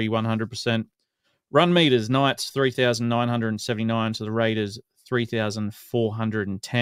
100%. Run meters, Knights 3,979 to the Raiders 3,410.